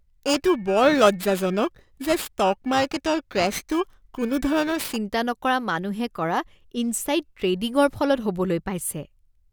এইটো বৰ লজ্জাজনক যে ষ্টক মাৰ্কেটৰ ক্ৰেশ্বটো কোনো ধৰণৰ চিন্তা নকৰা মানুহে কৰা ইনছাইড ট্ৰেডিঙৰ ফলত হ'বলৈ পাইছে।